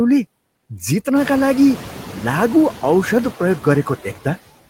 जित्नका लागि लागुऔषध प्रयोग गरेको देख्दा